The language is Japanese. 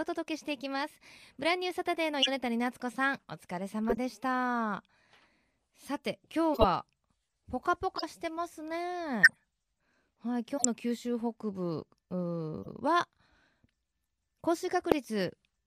お届けしていきますブランニューサタデーの米谷夏子さんお疲れ様でしたさて今日はポカポカしてますねはい今日の九州北部は降水確率